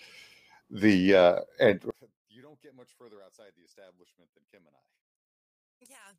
The uh, and you don't get much further outside the establishment than Kim and I. Yeah,